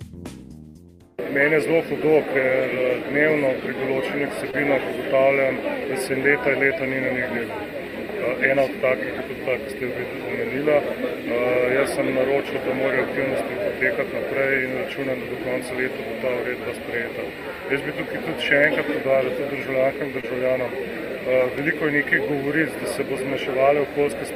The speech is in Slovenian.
mene zelo hudo, ker eh, dnevno pri določenih vsebinah ugotavljam, da se leta in leta ni na njih gledal. Eh, ena od takih, ki tudi tako ste vi omenila, eh, jaz sem naročil, da morajo aktivnosti potekati naprej in računam, da do konca leta bo ta uredba sprejeta. Jaz bi tukaj tudi še enkrat podaril tudi državljankam in državljanom, veliko je nekih govoric, da se bo zmanjševali okoljske